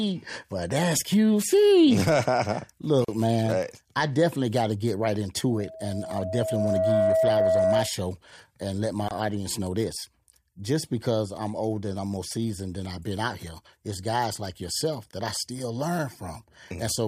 but that's QC. look, man, right. I definitely got to get right into it, and I definitely want to give you your flowers on my show and let my audience know this. Just because I'm older and I'm more seasoned than I've been out here, it's guys like yourself that I still learn from. Mm-hmm. And so,